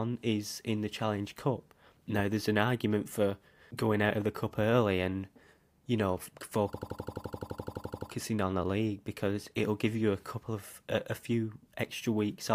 one is in the Challenge Cup. Now, there's an argument for going out of the cup early and you know f- focusing on the league because it'll give you a couple of a, a few extra weeks